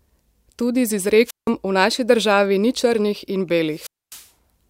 Tudi z izrekom: "V naši državi ni črnih in belih.